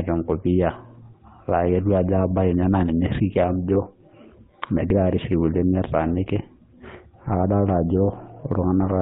otaa enkopia naa emaniki Ajo ninye oirikia Ajo megira arish irkulie netaniki neeku adolita Ajo iltung'ana